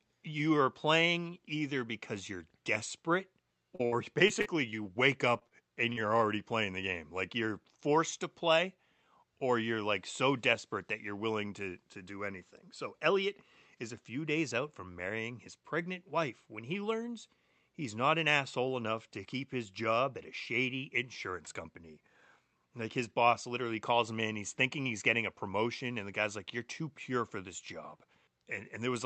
You are playing either because you're desperate or basically you wake up and you're already playing the game. Like you're forced to play or you're like so desperate that you're willing to to do anything. So Elliot is a few days out from marrying his pregnant wife when he learns he's not an asshole enough to keep his job at a shady insurance company. Like his boss literally calls him in. He's thinking he's getting a promotion, and the guy's like, "You're too pure for this job." And and there was a